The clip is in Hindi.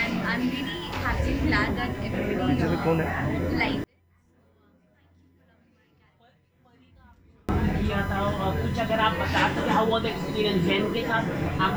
glad that everybody uh, liked it. So um, thank you for loving my character. परी का आपने किया था और कुछ अगर आप बता सकें हाउ वाज एक्सपीरियंस जैन के साथ आपकी